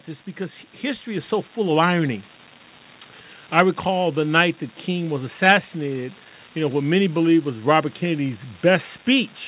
this because history is so full of irony. I recall the night that King was assassinated, you know, what many believe was Robert Kennedy's best speech